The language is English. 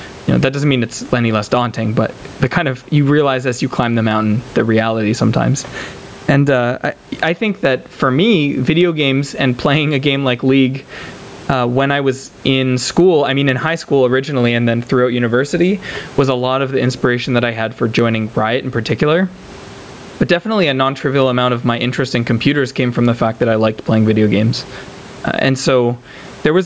You know, that doesn't mean it's any less daunting, but the kind of you realize as you climb the mountain the reality sometimes. And uh, I, I think that for me, video games and playing a game like League, uh, when I was in school, I mean, in high school originally, and then throughout university, was a lot of the inspiration that I had for joining Riot in particular. But definitely a non trivial amount of my interest in computers came from the fact that I liked playing video games. Uh, and so there was